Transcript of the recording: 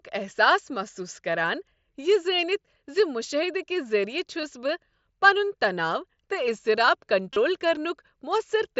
احساس محسوس کران یہ زانتھ ز مشٲہدٕ کہ ذریعہ چھس بہٕ پنن تناؤ تہٕ اضطراب کنٹرول کرنک موثر